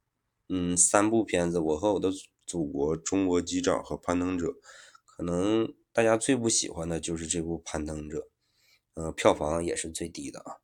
嗯，三部片子《我和我的祖国》《中国机长》和《攀登者》，可能。大家最不喜欢的就是这部《攀登者》，嗯，票房也是最低的啊。